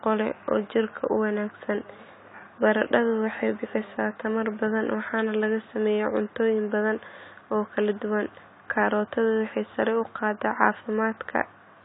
leh oo jirka u wanaagsan. Baradhadu waxay bixisaa tamar badan waxaana laga sameeyaa cuntooyin badan oo kala duwan. Karootada waxay sare u qaadaa caafimaadka